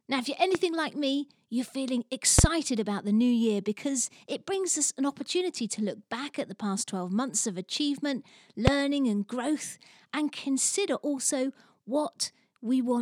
Now, if you're anything like me, you're feeling excited about the new year because it brings us an opportunity to look back at the past 12 months of achievement, learning, and growth, and consider also what we want